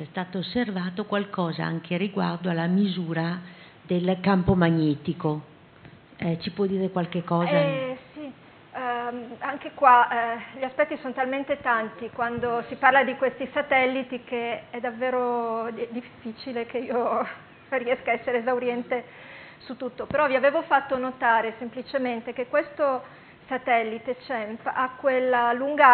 è stato osservato qualcosa anche riguardo alla misura del campo magnetico. Eh, ci può dire qualche cosa? Eh, sì. Um, anche qua eh, gli aspetti sono talmente tanti quando si parla di questi satelliti che è davvero difficile che io riesca a essere esauriente su tutto, però vi avevo fatto notare semplicemente che questo satellite CEMP ha quella lunga